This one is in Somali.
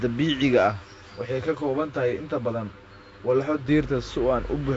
dabiiciga ah waxay ka kooban tahay inta badan walxo dhirta oo aan si buuxda